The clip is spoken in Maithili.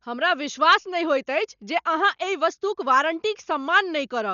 हमरा विश्वास नहि होइत अछि जे अहाँ एहि वस्तुक वारंटीक सम्मान नहि करब।